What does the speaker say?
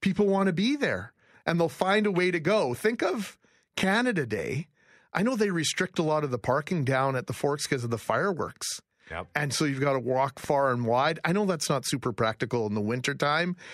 people want to be there and they'll find a way to go. Think of Canada Day. I know they restrict a lot of the parking down at the forks because of the fireworks. Yep. And so you've got to walk far and wide. I know that's not super practical in the wintertime